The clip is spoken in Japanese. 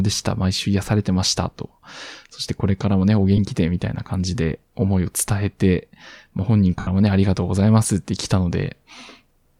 でした。毎週癒されてました。と。そしてこれからもね、お元気で、みたいな感じで思いを伝えて、まあ、本人からもね、ありがとうございますって来たので、